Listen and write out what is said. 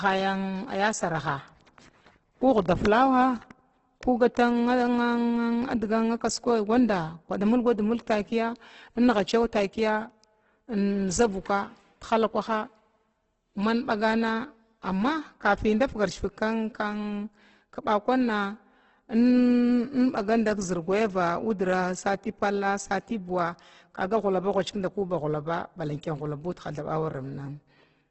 damahaya yasaraha ko huda flawa ko gata dga kasukwa kwada mulgwad mlə takiya inza vukwa thala kwaha man bagana, amma kafin inda fkarzh fə kn kn kɓa kwanna in baga ndan kzr gwayava udra sati palla sati buwa, kwa hwlaba hwachik ndakwi ba hwlava balanke hwlabudha thaba